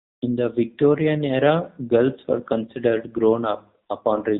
In the Victorian Era, girls were considered grown-up upon